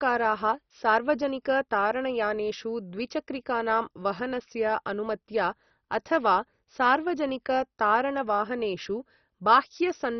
सार्वजनिक तारणयानेषु द्विचक्रिकानां वहनस्य अनुमत्या अथवा सार्वजनिक तारणवाहनेषु